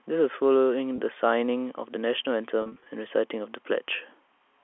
this was followed in the singing of the National Anthem and reciting of the pledge